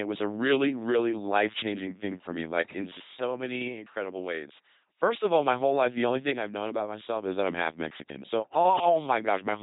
it was a really, really life changing thing for me, like in so many incredible ways. First of all, my whole life, the only thing I've known about myself is that I'm half Mexican. So, oh, oh my gosh, my